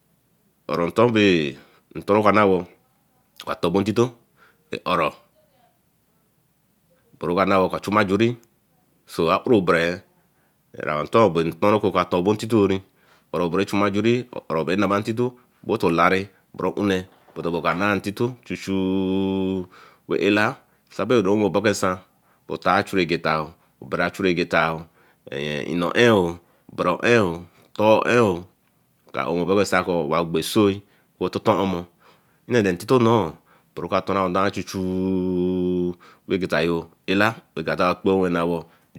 eoro nton bae nton bah na wo oka tobo intito eoro oka chuma ajuri so akpbere araintoh oka ton mbo intito rani bere chuma ahuri bro be nama intito boto olare bro ounee both oka nah intito chuchueew e ela sebo owa wen ke oba bah san otar chuegeta, berechuegeta ino ean oo, otor ean oo wa gbo soe omo innene tito noor bora oka ton ba chuchueew wgwtayo ela eka kpo juen